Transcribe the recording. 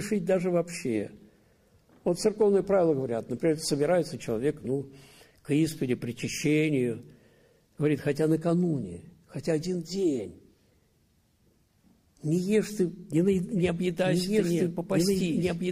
даже вообще. Вот церковные правила говорят, например, собирается человек, ну, к исповеди, причащению, говорит, хотя накануне, хотя один день, не ешь ты, не, не объедайся ты, нет, попастись.